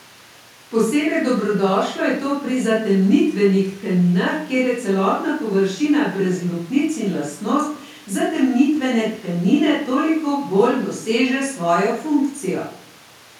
Posebej dobrodošlo je to pri zatemnitvenih tkaninah, kjer je celotna površina brez luknjic in lastnost zatemnitvene tkanine toliko bolj doseže svojo funkcijo.